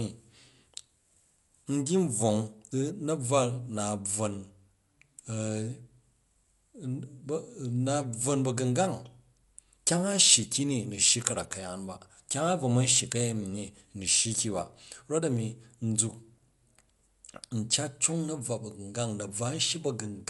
i n dyyi u̱ bvwong na̱bvwak na a̱ bvwon na bvwon ba̱gungang, kyang a shyi ki ni nu shyi ka̱rak ka̱yaan ba, kyang a bvo man shyi kayemi ni nu shyi ki ba, rot ami nzuk ncat cong nabvwa bagungang, nabvwa an shyi bagungang